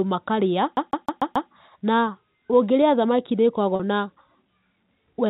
makarĩa, na ũngĩrĩa thamaki nĩ ĩkoragwo na